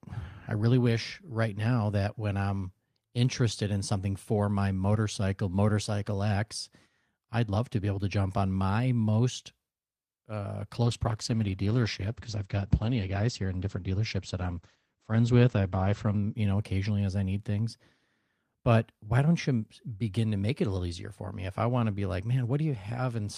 I really wish right now that when I'm interested in something for my motorcycle, Motorcycle X, I'd love to be able to jump on my most uh, close proximity dealership because I've got plenty of guys here in different dealerships that I'm friends with. I buy from, you know, occasionally as I need things. But why don't you begin to make it a little easier for me? If I want to be like, man, what do you have in